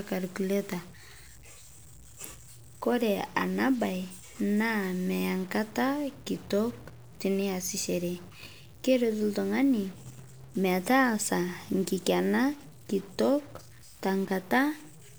calculator, kore ana bai naa meyaa nkataa kitok tiniasisheree keretu ltung'ani metaasa nkikena kitok tenkata